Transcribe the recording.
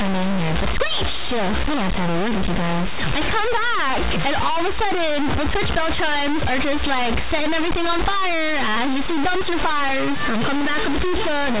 come in here. But Twitch! I'm gonna have to have a word with you guys. I come back, and all of a sudden, the Twitch bell chimes are just like setting everything on fire. I just see dumpster fires. I'm coming back with the pizza, and